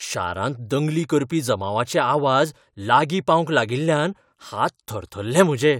शारांत दंगली करपी जमावाचे आवाज लागीं पावंक लागिल्ल्यान हात थरथरले म्हजे.